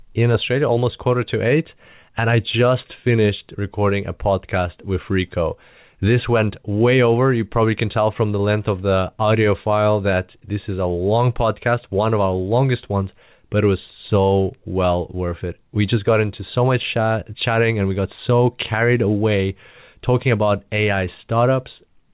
in Australia, almost quarter to eight. And I just finished recording a podcast with Rico. This went way over. You probably can tell from the length of the audio file that this is a long podcast, one of our longest ones, but it was so well worth it. We just got into so much ch- chatting and we got so carried away talking about AI startups.